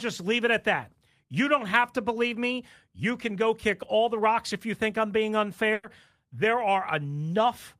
just leave it at that. You don't have to believe me. You can go kick all the rocks if you think I'm being unfair. There are enough